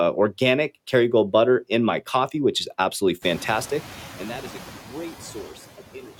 uh, organic Kerrygold butter in my coffee, which is absolutely fantastic. And that is a great source of energy